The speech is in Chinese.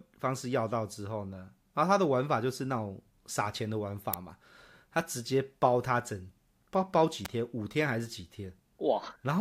方式要到之后呢，然后他的玩法就是那种撒钱的玩法嘛，他直接包他整包包几天，五天还是几天？哇！然